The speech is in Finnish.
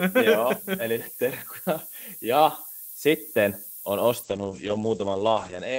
joo, melille terkkuja. Ja sitten on ostanut jo muutaman lahjan